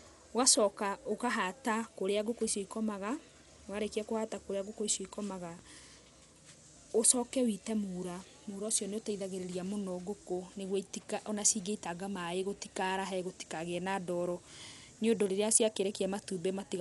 Ũgacoka ũkahata kũríĩ ngũkũ icio ikomaga. Warĩkĩa kũhata kũrĩa ngũkũ icio ikomaga, ũcoke ũĩte mũũra, mũũra ũcio nĩ ũteithagĩrĩria mũno ngũkũ nĩgũo ona cingeitanga maaĩ gũtikarahe, gũtikagĩe na ndoro, nĩ ũndũ rĩrĩa ciakĩrekĩa matumbi